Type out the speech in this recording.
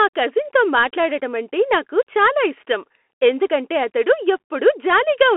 కజిన్తో మాట్లాడడమంటే నాకు చాలా ఇష్టం, ఎందుకంటే అతడు ఎప్పుడూ జాలీగా